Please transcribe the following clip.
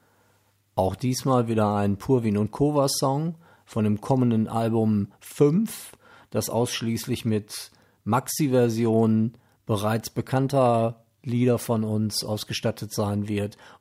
Auch diesmal wieder ein Purwin und Kova Song von dem kommenden Album 5, das ausschließlich mit Maxi-Versionen bereits bekannter Lieder von uns ausgestattet sein wird